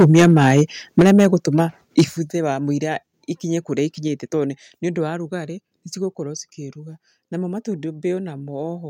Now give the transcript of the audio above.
cikumia maĩ. Marĩa megũtũma ibuthe wamũira ikinye kũrĩa ikinyĩte, to nĩ ũndũ wa rugarĩ nĩ cigũkorwo cikĩruga. Namo matumbĩ onamo oho,